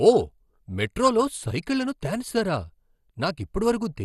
ఓ! మెట్రోలో సైకిళ్లను తేనిస్తారా. నాకిప్పటివరకు